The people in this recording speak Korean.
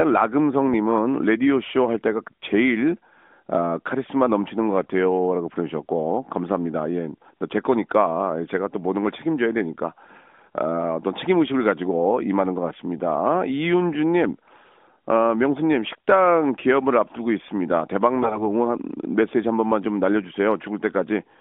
라금성님은 라디오쇼 할 때가 제일 아, 카리스마 넘치는 것 같아요. 라고 보내주셨고 감사합니다. 예, 제 거니까 예, 제가 또 모든 걸 책임져야 되니까 아, 어떤 책임의식을 가지고 임하는 것 같습니다. 이윤주님 어, 명수님 식당 개업을 앞두고 있습니다. 대박 나라고 응원 메시지 한 번만 좀 날려주세요. 죽을 때까지